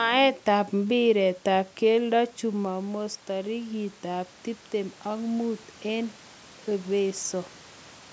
Mwaetap mbiretap geldo Chumamos, tarikit ab tiptem ak muut eng ebeeso